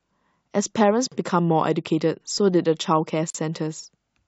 as parents became more educated so did the childcare centres